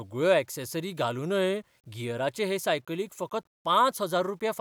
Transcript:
सगळ्यो ऍक्सेसरी घालूनय गियराचे हे सायकलीक फकत पांच हजार रुपया